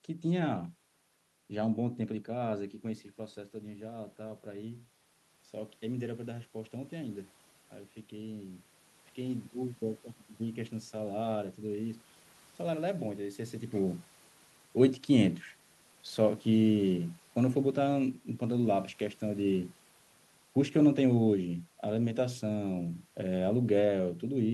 que tinha já um bom tempo de casa, que conhecia os processos todinho já, tal, para ir. Só que aí me deram para dar resposta ontem ainda. Aí eu fiquei Fiquei em dúvida, em questão de salário, tudo isso. O salário lá é bom, então esse ia ser tipo 8.500. Só que quando eu for botar no ponta do lápis questão de custo que eu não tenho hoje, alimentação, eh, aluguel, tudo